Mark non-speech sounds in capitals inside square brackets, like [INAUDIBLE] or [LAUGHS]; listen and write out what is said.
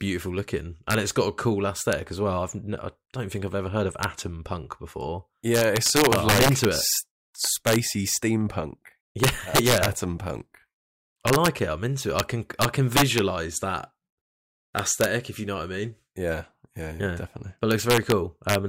beautiful looking, and it's got a cool aesthetic as well. I've n- I don't think I've ever heard of atom punk before. Yeah, it's sort of like I'm into it. S- spacey steampunk. [LAUGHS] Yeah, At- yeah, atom punk. I like it. I'm into it. I can I can visualize that aesthetic if you know what I mean. Yeah, yeah, yeah, Yeah. definitely. But it looks very cool. Um,